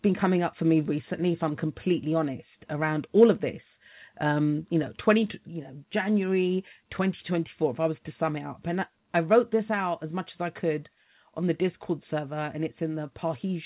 been coming up for me recently, if I'm completely honest, around all of this, um, you know, 20, you know, January 2024, if I was to sum it up. And I wrote this out as much as I could on the Discord server and it's in the Parrhesia